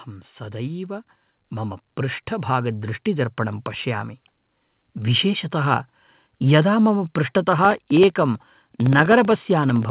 अहं सदैव मम पृष्ठभागदृष्टिदर्पणं पश्यामि, विशेषतः यदा मम पृष्ठतः एकं नगरबस्यानं भवति।